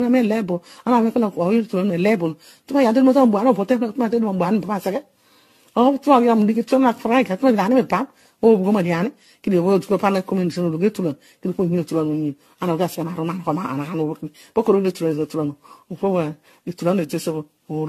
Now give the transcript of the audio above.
wa me eleebo ana miin akol oiy na tulan na zina tue ma ghiani tedum o tami ma bu meeleebo maseghe or tme mabhin aani mibam akani kedio pani useghe mologhi etukan kedio po oyiin otulanio moyiin po okoro etulan bhazira notulan ō, etulan lo ezira utulam ōolō.